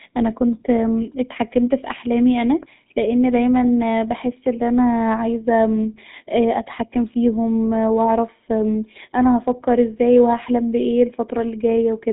انا كنت اتحكمت في احلامي انا لأن دايما بحس أن انا عايزه اتحكم فيهم واعرف انا هفكر ازاي وهحلم ب ايه الفتره الي جايه